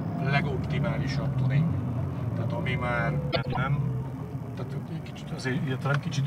legoptimálisabb tuning ami már ugye nem, tehát egy kicsit, azért, illetve nem kicsit,